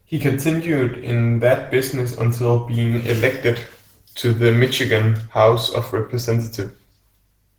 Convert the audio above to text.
He continued in that business until being elected to the Michigan House of Representatives.